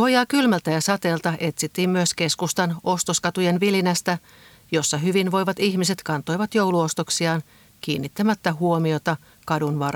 Suojaa kylmältä ja sateelta etsittiin myös keskustan ostoskatujen vilinästä, jossa hyvinvoivat ihmiset kantoivat jouluostoksiaan kiinnittämättä huomiota kadun